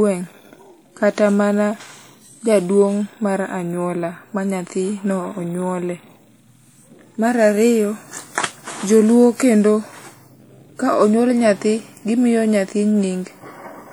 gueng kata mana jaduong mar anyuola manyathino onyuole . marariyo joluo kendo kaonyuol nyathi gimiyo nyathi nying